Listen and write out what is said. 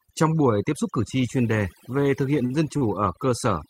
Trong buổi tiếp xúc cử tri chuyên đề về thực hiện dân chủ ở cơ sở